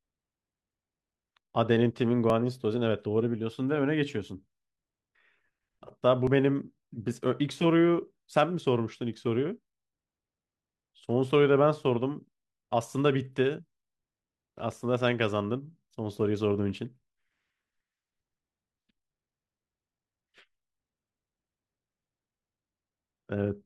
Adenin, timin, guanin, sitozin. Evet doğru biliyorsun ve öne geçiyorsun. Hatta bu benim biz ö- ilk soruyu sen mi sormuştun ilk soruyu? Son soruyu da ben sordum. Aslında bitti. Aslında sen kazandın. Son soruyu sorduğun için. Evet.